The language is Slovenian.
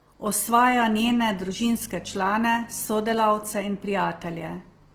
Osvaja njene družinske člane, sodelavce in prijatelje.